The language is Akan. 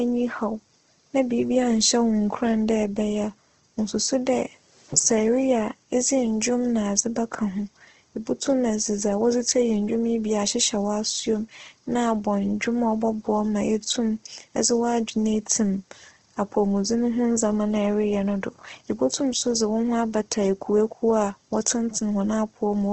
w'enyi haw na biribiara nnhyɛ wo nkuran dɛ ebɛyɛ a, mususu dɛ sɛ ereyɛ a edze ndwom na adze bɛka ho. Ibotum dze dza wͻdze tsie ndwom yi bi ahyehyɛ w'asowa mu na abͻ ndwom a ͻbͻboa wo ma etum edze w'adwen etsim apͻwmudzen ndzɛmba na ereyɛ no do. Ibotum so dze wo ho abata ekuwekuw a wͻtsentsen hͻn apͻw mu